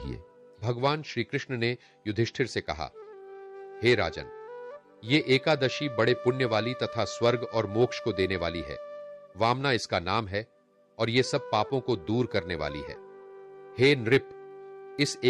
कहिए भगवान श्री कृष्ण ने युधिष्ठिर से कहा हे राजन ये एकादशी बड़े पुण्य वाली तथा स्वर्ग और मोक्ष को देने वाली है वामना इसका नाम है और ये सब पापों को दूर करने वाली है हे नृप इस